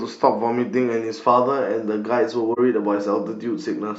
to stop vomiting and his father and the Guides were worried about his altitude sickness